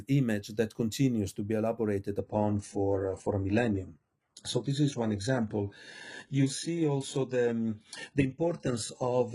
image that continues to be elaborated upon for uh, for a millennium so this is one example you see also the um, the importance of